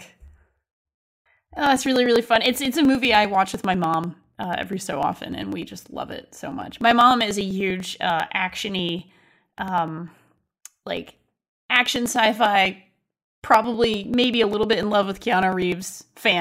Oh, it's really really fun. It's it's a movie I watch with my mom uh, every so often, and we just love it so much. My mom is a huge uh, actiony, um, like action sci-fi, probably maybe a little bit in love with Keanu Reeves fan.